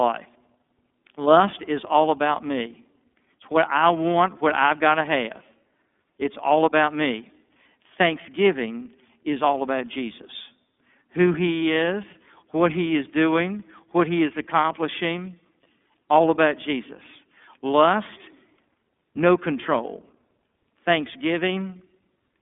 life. Lust is all about me. It's what I want, what I've got to have. It's all about me. Thanksgiving is all about Jesus who He is, what He is doing, what He is accomplishing, all about Jesus. Lust, no control. Thanksgiving